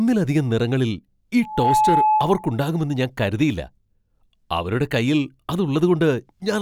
ഒന്നിലധികം നിറങ്ങളിൽ ഈ ടോസ്റ്റർ അവർക്കുണ്ടാകുമെന്ന് ഞാൻ കരുതിയില്ല, അവരുടെ കൈയിൽ അത് ഉള്ളതുകൊണ്ട് ഞാൻ